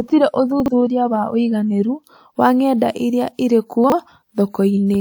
Gũtirĩ ũthuthuria wa ũigananĩru wa ng’enda iria irĩ kuo thoko-inĩ